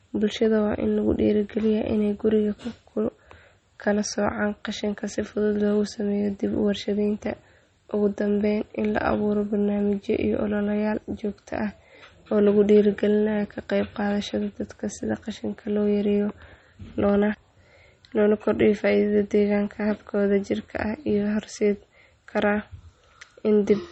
Bulshada waa in la dhiirrigeliyaa inay guriga ku kala soocaan qashinka si fudud loogu sameeyo dib u warshadaynta. Ugu dambeyn, in la abuuro barnaamijyo iyo ololeyaal joogto ah oo lagu dhiirrigelinayo ka qeyb qaadashada dadka si qashinka loo yareeyo loona kordhiyo faa’iidada deegaanka. Habkan wadajirka ah ayaa horseedi kara in dib